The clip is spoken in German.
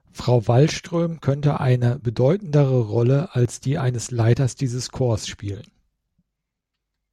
Frau Wallström könnte eine bedeutendere Rolle als die eines Leiters dieses Chors spielen.